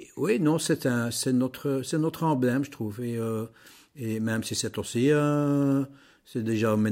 oui, non, c'est notre, notre emblème, je trouve. Et, euh, et même si c'est aussi, c'est déjà